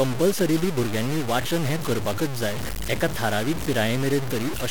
compulsorily भुरग्यांनी वाचन हें करपाकच जाय, एका थारावीक पिरायेमेरेन तरी